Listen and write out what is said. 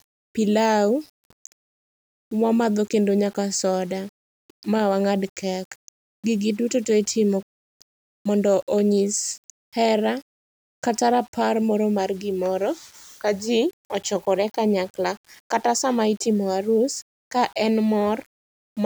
pilau, wamadho kendo nyaka soda, ma wangád kek. Gigi duto tee itimo, mondo onyis hera, kata rapar moro mar gimoro, ka jii ochokore kanyakla, kata sama itimo arus, ka en mor